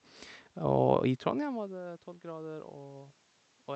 Og i Trondhjem var det tolv grader og og regn.